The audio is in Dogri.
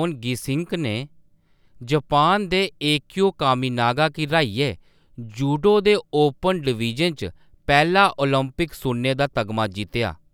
गीसिंक ने जापान दे एकियो कामिनागा गी र्‌हाइयै जूडो दे ओपन डिवीजन च पैह्‌‌ला ओलंपिक सुन्ने दा तगमा जित्तेआ।